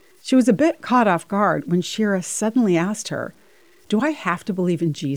She was a bit caught off guard when Shira suddenly asked her, Do I have to believe in Jesus